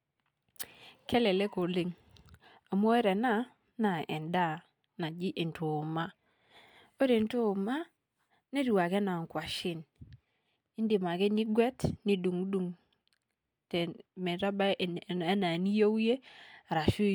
Kelelek oleng, amu ore ena, naa endaa naji endooma. Ore ndooma, netiu ake enaa nkwashen. Idim ake niguet, nidung'dung, metabai enaa eniyieu yie, arashu